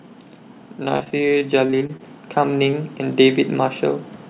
Nasir Jalil Kam Ning and David Marshall